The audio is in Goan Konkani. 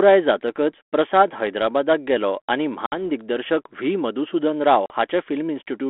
पुराय जातकच, प्रसाद हैदराबादाक गेलो आनी म्हान दिग्दर्शक व्ही.मधुसुधन राव हाच्या फिल्म इन्स्टिट्यूटांत